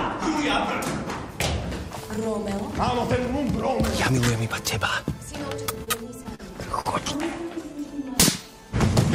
Julia! Romeo? Áno, ten Rumb Romeo. Ja milujem iba teba.